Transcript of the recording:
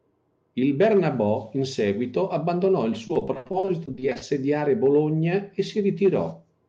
Il Bernabò in seguito abbandonò il suo proposito di assediare Bologna e si ritirò.